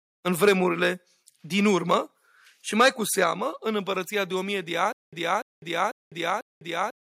în vremurile din urmă și mai cu seamă în împărăția de o mie de ani